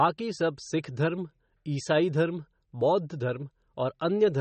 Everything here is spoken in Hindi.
बाकी सब सिख धर्म, ईसाई धर्म, बौद्ध धर्म और अन्य